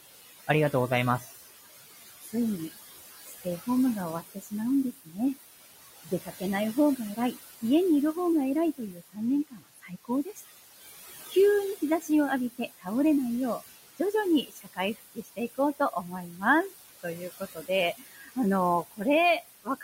い、ありがとうございます。ついに、ステイホームが終わってしまうんですね。出かけない方が偉い、家にいる方が偉いという3年間は最高でした。急に日差しを浴びて倒れないよう、徐々に社会復帰していこうと思います。ということで、あの、これ、わか